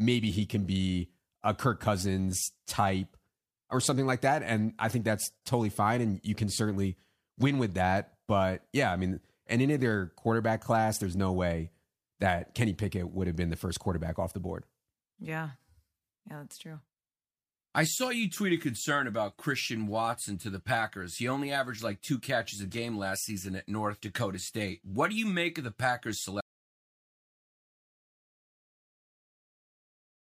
Maybe he can be a Kirk Cousins type or something like that. And I think that's totally fine. And you can certainly win with that. But yeah, I mean, and in their quarterback class, there's no way that Kenny Pickett would have been the first quarterback off the board. Yeah. Yeah, that's true. I saw you tweet a concern about Christian Watson to the Packers. He only averaged like two catches a game last season at North Dakota State. What do you make of the Packers selection